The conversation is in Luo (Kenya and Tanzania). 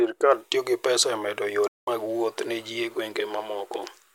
sirikal tiyo gi pesa e medo yore mag wuoth ne ji e gwenge mamoko.